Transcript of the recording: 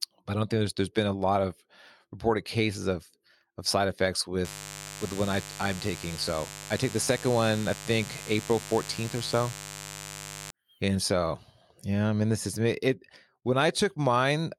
But I don't think there's there's been a lot of reported cases of of side effects with with the one I I'm taking. So I take the second one, I think April 14th or so. And so, yeah, I'm in the system. It, it when I took mine,